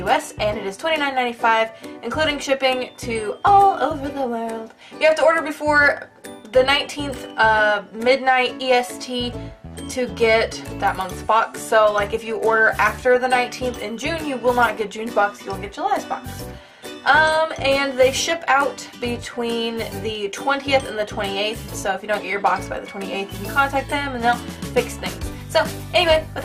US, and it is $29.95, including shipping to all over the world. You have to order before the 19th, uh, midnight EST to get that month's box. So, like, if you order after the 19th in June, you will not get June's box, you'll get July's box. Um, and they ship out between the 20th and the 28th, so if you don't get your box by the 28th, you can contact them and they'll fix things. So, anyway, without